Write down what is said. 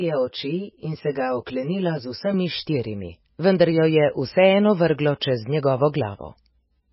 je oči in se ga oklenila z vsemi štirimi, vendar jo je vseeno vrglo čez njegovo glavo.